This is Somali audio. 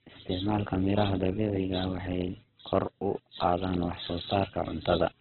Isticmaalka miraha dabiiciga ah waxay kor u qaadaan wax soo saarka cuntada.